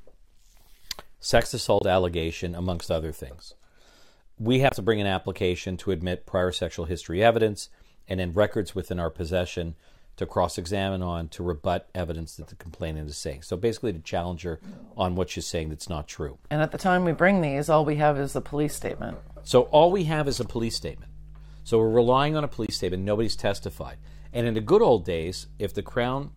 sex assault allegation, amongst other things. We have to bring an application to admit prior sexual history evidence and then records within our possession to cross examine on to rebut evidence that the complainant is saying. So basically, to challenge her on what she's saying that's not true. And at the time we bring these, all we have is a police statement. So all we have is a police statement. So we're relying on a police statement. Nobody's testified. And in the good old days, if the Crown